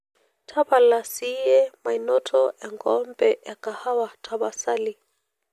tapala siye mainoto enkombee ekahawa tapasali